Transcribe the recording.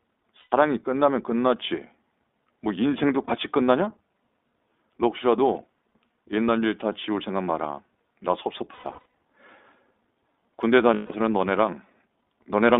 사랑이 끝나면 끝났지. 뭐 인생도 같이 끝나냐? 너 혹시라도 옛날 일 다 지울 생각 마라. 나 섭섭하다. 군대 다녀와서는 너네랑 너네랑